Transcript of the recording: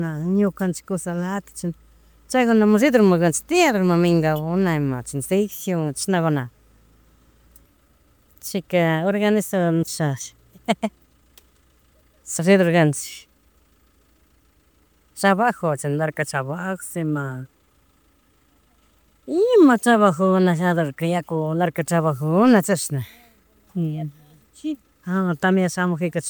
ñukanchik kusalatik, chishna chaykunamun ridurmikanchik tiadormima minga kuna ima chishna secciòn chisnakuna. Chayka organiza. Redor kannchik trabajo chay larca trabajos ima, ima trabajogunaka kadorka, yaku larca trabajuna chashna, ña chi tamia shamujika